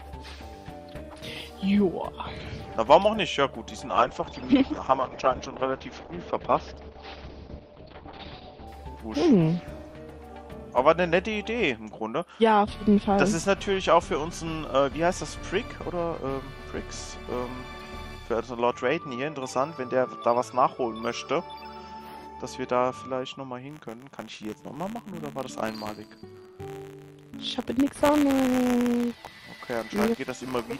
Joa. Na, warum auch nicht? Ja gut, die sind einfach. Die haben anscheinend schon relativ früh verpasst. Wusch. Mhm. Aber eine nette Idee im Grunde. Ja, auf jeden Fall. Das ist natürlich auch für unseren, äh, wie heißt das, Prick oder ähm, Pricks? Ähm, für unseren also Lord Raiden hier interessant, wenn der da was nachholen möchte, dass wir da vielleicht nochmal hin können. Kann ich die jetzt nochmal machen oder war das einmalig? Ich habe nichts an. Okay, anscheinend ja. geht das immer wieder.